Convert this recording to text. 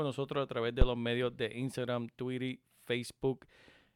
nosotros a través de los medios de Instagram, Twitter, Facebook.